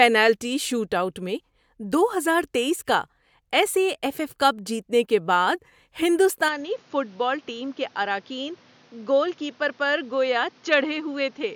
Penalty shoot out میں دو ہزار تیئیس کا S A F F cup جیتنے کے بعد ہندوستانی فٹ بال ٹیم کے اراکین گول کیپر پر گویا چڑھے ہوئے تھے۔